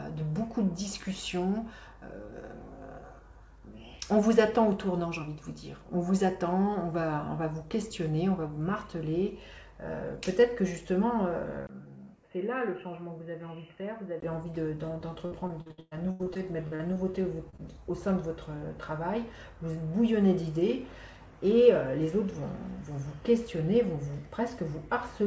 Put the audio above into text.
de beaucoup de discussions. Euh, on vous attend au tournant, j'ai envie de vous dire. On vous attend, on va, on va vous questionner, on va vous marteler. Euh, peut-être que justement, c'est là le changement que vous avez envie de faire. Vous avez envie d'entreprendre de, la nouveauté, de mettre de la nouveauté au, sein de votre travail. Vous bouillonnez d'idées et les autres vont, vous questionner, vont vous, presque vous harceler,